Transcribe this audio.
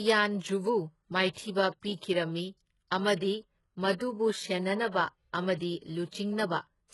ꯇꯤꯌꯥꯟꯓꯨꯕꯨ ꯃꯥꯏꯊꯤꯕ ꯄꯤꯈꯤꯔꯝꯃꯤ, ꯑꯃꯗꯤ ꯃꯗꯨꯕꯨ ꯁꯦꯟꯅꯅꯕ ꯑꯃꯗꯤ ꯂꯨꯆꯤꯡꯅꯕ